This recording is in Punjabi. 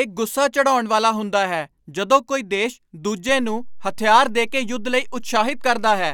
ਇਹ ਗੁੱਸਾ ਚੜ੍ਹਾਉਣ ਵਾਲਾ ਹੁੰਦਾ ਹੈ ਜਦੋਂ ਕੋਈ ਦੇਸ਼ ਦੂਜੇ ਨੂੰ ਹਥਿਆਰ ਦੇ ਕੇ ਯੁੱਧ ਲਈ ਉਤਸ਼ਾਹਿਤ ਕਰਦਾ ਹੈ।